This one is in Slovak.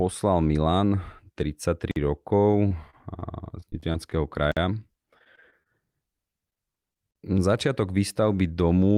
poslal Milan, 33 rokov, z Nitrianského kraja. Začiatok výstavby domu